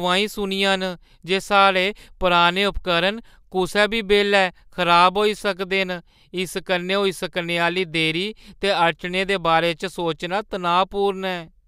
अफवाहीं सुनियां न जे साढ़े पुराने उपकरण कुसै बी बेल्लै खराब होई सकदे न। इस कन्नै होई सकने आह्‌ली देरी ते अड़चनें दे बारे च सोचना तनाऽपूर्ण ऐ ।